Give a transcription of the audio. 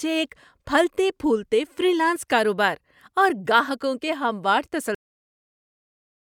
ایک پھلتے پھولتے فری لانس کاروبار اور گاہکوں کے ہموار تسلسل